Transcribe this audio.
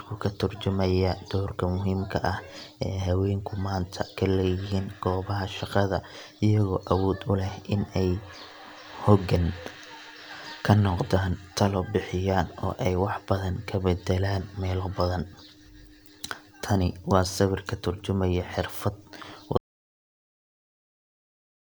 ka tarjumayaa doorka muhiimka ah ee haweenku maanta ku leeyihiin goobaha shaqada iyagoo awood u leh in ay hoggaan ka noqdaan, talo bixiyaan, oo ay wax badan ka beddelaan meelo badan. Tani waa sawir ka tarjumaya xirfad, is-ixtiraam